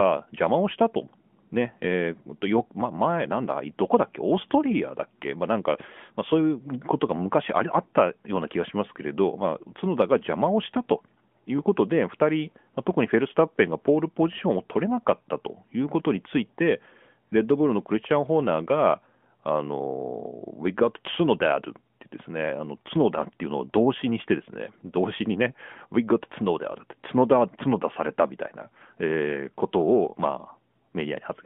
が邪魔をしたとね、えー、よ、ま、前、なんだ、どこだっけオーストリアだっけまあ、なんか、まあ、そういうことが昔ああったような気がしますけれど、まあ、角田が邪魔をしたということで、2人、まあ、特にフェルスタッペンがポールポジションを取れなかったということについて、レッドブルのクリスチャン・ホーナーが、あの、We got 角田ってですね、あの、角田っていうのを動詞にしてですね、動詞にね、We got 角田って、角田、角田されたみたいな、えー、ことを、まあ、メディアに発